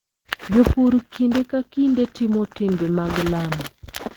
Jopur kinde ka kinde timo timbe mag lamo